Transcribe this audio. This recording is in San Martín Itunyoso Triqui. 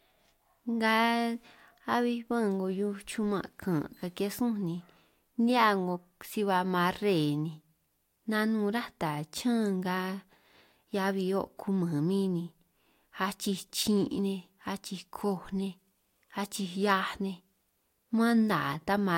Nga abi ba'anj 'ngo hiuj chuman' kan' ka'anj ki'hiaj súnj ni nihia 'ngo si ba marre ni, nanun ruhua ta chiñan nga heabi o' kuman min ni achij chin', nej achij koj nej, achij hiaj nej, man nna ta